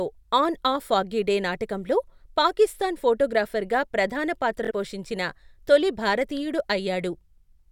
On a foggy day నాటకంలో పాకిస్తాన్ ఫొటోగ్రాఫర్గా ప్రధాన పాత్ర పోషించిన తొలి భారతీయుడు అయ్యాడు.